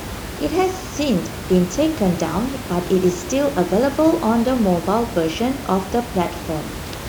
it has since been taken down but it is still available on the mobile version of the platform